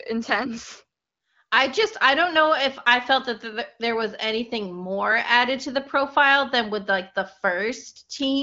intense. I just I don't know if I felt that the, there was anything more added to the profile than with like the first team.